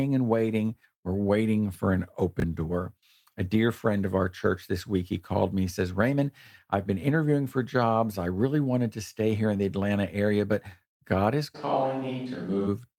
and waiting, we're waiting for an open door. A dear friend of our church this week, he called me, he says, Raymond, I've been interviewing for jobs. I really wanted to stay here in the Atlanta area, but God is calling me to move